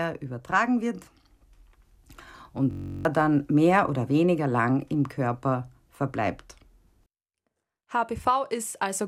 übertragen wird und dann mehr oder weniger lang im Körper verbleibt. HPV ist also